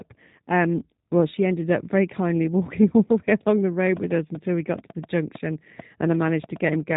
um, well, she ended up very kindly walking all the way along the road with us until we got to the junction and I managed to get him